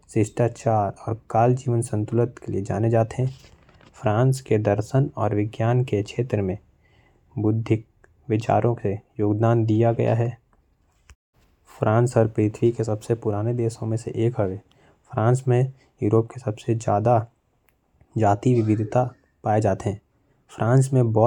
के तेल अउ मौसमी सब्जी सामिल